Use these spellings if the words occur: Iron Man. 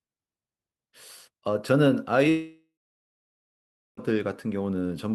어, 저는 아이언맨 캐릭터들 같은 경우는 전부